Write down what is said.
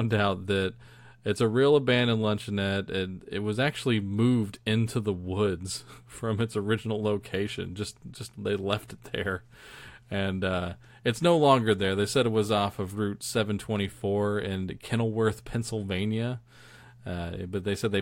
out that it's a real abandoned luncheonette, and it was actually moved into the woods from its original location. Just, just they left it there, and uh, it's no longer there. They said it was off of Route 724 in Kenilworth, Pennsylvania, uh, but they said they